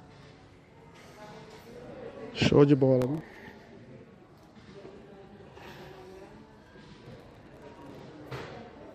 Show de bola, né?